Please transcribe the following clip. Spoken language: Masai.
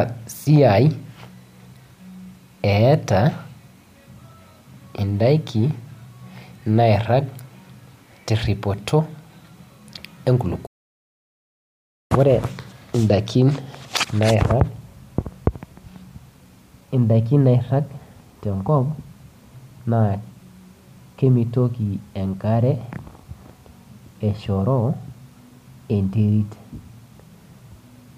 siai etaa indaiki naairaga teripoto enkulukuoni, oree indaiki nairang, indaiki nairang tenkop naa kemitoki enkare eshoroo enterit,